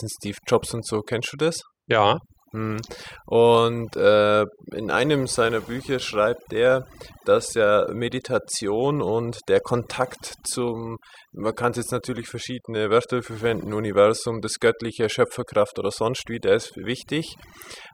Steve Jobs und so, kennst du das? Ja. Hm. Und äh, in einem seiner Bücher schreibt er, dass ja Meditation und der Kontakt zum, man kann es jetzt natürlich verschiedene Wörter verwenden, Universum, das göttliche, Schöpferkraft oder sonst wie, der ist wichtig.